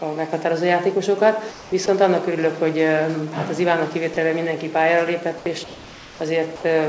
a meghatározó játékosokat. Viszont annak örülök, hogy hát az ivánok kivételével mindenki pályára lépett, és azért